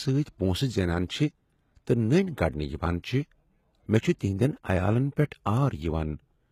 سٕتۍ پۄنٛسہٕ زینان چِھ تہٕ نٔنۍ کڑنہٕ یوان چھ ، مےٚ چُھ تہنٛدٮ۪ن عیالن پیٹھ آر یوان